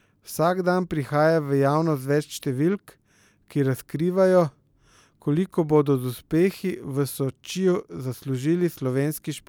Vsak dan prihaja v javnost več številk, ki razkrivajo, koliko bodo z uspehi v Sočiju zaslužili slovenski